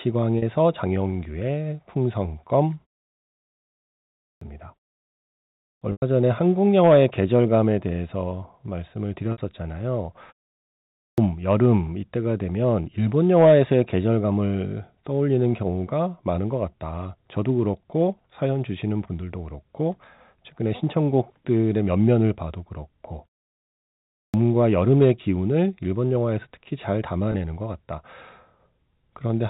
반치광에서 장영규의 풍선껌 골라봤습니다. 얼마 전에 한국 영화의 계절감에 대해서 말씀을 드렸었잖아요. 봄, 여름 이때가 되면 일본 영화에서의 계절감을 떠올리는 경우가 많은 것 같다. 저도 그렇고 사연 주시는 분들도 그렇고 최근에 신청곡들의 면면을 봐도 그렇고 봄과 여름의 기운을 일본 영화에서 특히 잘 담아내는 것 같다. 그런데